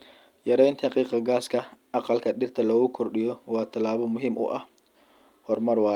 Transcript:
Yaraynta qiiqa gaaska aqalka dhirta lagu koriyo waa tallaabo muhiim u ah horumar waara.